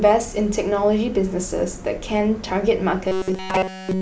invests in technology businesses that can target markets with high potential